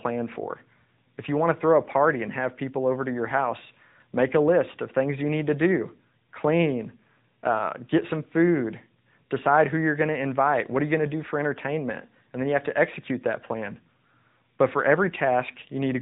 plan for. If you want to throw a party and have people over to your house, make a list of things you need to do clean, uh, get some food, decide who you're going to invite, what are you going to do for entertainment, and then you have to execute that plan. But for every task, you need a